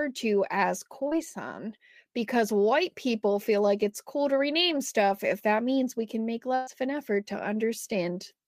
to as Khoisan, because white people feel like it's cool to rename stuff if that means we can make less of an effort to understand